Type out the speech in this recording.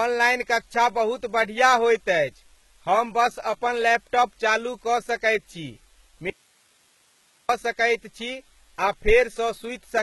Online कक्षा बहुत बढ़िया होइत अछि। हम बस अपन लैपटॉप चालू कऽ सकैत छी, भऽ सकैत छी आ फेरसँ सूति